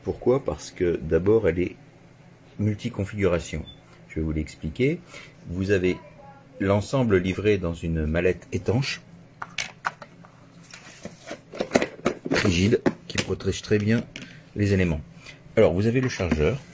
Pourquoi Parce que d'abord elle est multi-configuration je vais vous l'expliquer. Vous avez l'ensemble livré dans une mallette étanche, rigide, qui protège très bien les éléments. Alors, vous avez le chargeur,